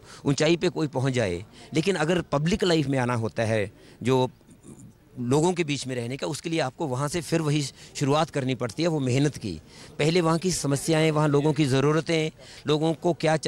ऊंचाई पे कोई पहुँच जाए लेकिन अगर पब्लिक लाइफ में आना होता है जो लोगों के बीच में रहने का उसके लिए आपको वहाँ से फिर वही शुरुआत करनी पड़ती है वो मेहनत की पहले वहाँ की समस्याएँ वहाँ लोगों की ज़रूरतें लोगों को क्या